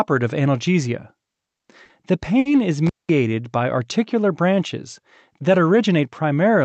analgesia. The pain is mediated by articular branches that originate primarily